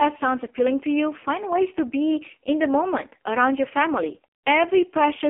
that sounds appealing to you, find ways to be in the moment around your family, Every precious